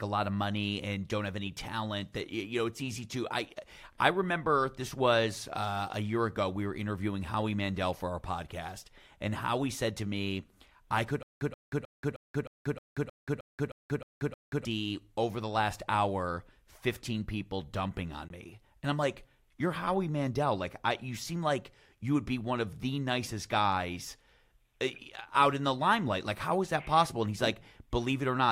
a lot of money and don't have any talent that you know it's easy to i i remember this was uh, a year ago we were interviewing howie mandel for our podcast and howie said to me i could see over the last hour 15 people dumping on me and i'm like you're Howie Mandel. Like I, you seem like you would be one of the nicest guys uh, out in the limelight. Like, how is that possible? And he's like, believe it or not,